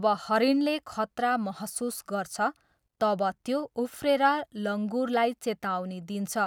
हरिणले खतरा महसुस गर्छ, तब त्यो उफ्रेर लङुरलाई चेतावनी दिन्छ।